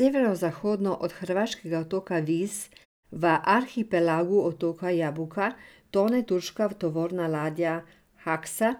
Severozahodno od hrvaškega otoka Vis v arhipelagu otoka Jabuka tone turška tovorna ladja Haksa,